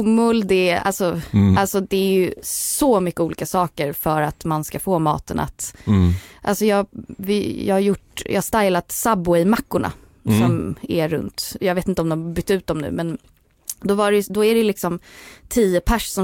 bomull, det är alltså, mm. alltså det är ju så mycket olika saker för att man ska få maten att, mm. alltså jag, vi, jag har gjort, jag har stylat Subway-mackorna mm. som är runt, jag vet inte om de har bytt ut dem nu men då, var det, då är det liksom tio pers som